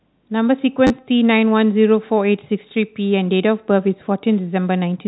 number sequence T nine one zero four eight six three P and date of birth is fourteen December nineteen